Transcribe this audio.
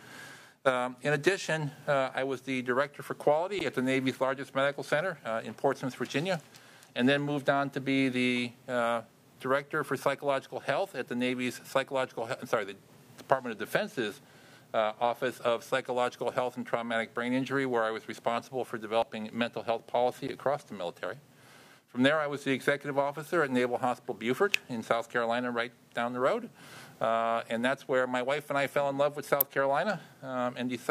Um, in addition, uh, I was the director for quality at the Navy's largest medical center uh, in Portsmouth, Virginia, and then moved on to be the uh, director for psychological health at the Navy's psychological, he- sorry, the Department of Defense's uh, Office of Psychological Health and Traumatic Brain Injury, where I was responsible for developing mental health policy across the military. From there, I was the executive officer at Naval Hospital Beaufort in South Carolina, right down the road. Uh, and that's where my wife and I fell in love with South Carolina um, and decided